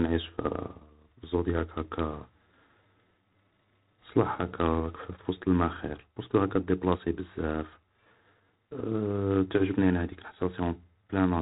نعيش في زودياك هاكا تصلح هاكا في وسط الماء خير, بارسكو هاكا ديبلاصي بزاف تعجبني انا هديك نحس راسي اون بلان